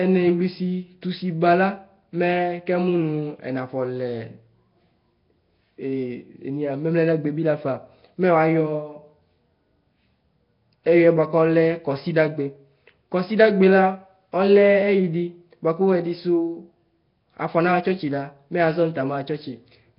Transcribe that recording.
enewlisi tusi bala mɛ kɛmʋnʋ ɛnafɔlɛ mɛmlɛdagbe bilafa mɛ wayɔ ɛwlɛ buaku ɔlɛ kɔsidagbe kɔsidagbe la ɔlɛ ɛyidi buaku ɛdisʋ afɔnaxa tsɔtsila mɛ azɔnu tamaxa tsɔtsi,